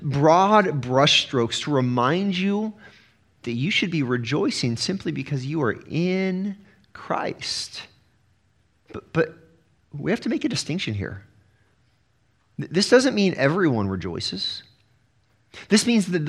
broad brushstrokes to remind you that you should be rejoicing simply because you are in Christ. But, but we have to make a distinction here. This doesn't mean everyone rejoices. This means that